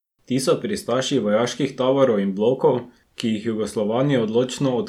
Ti so pristaši vojaških taborov ali blokov, ki jih Jugoslovani odločno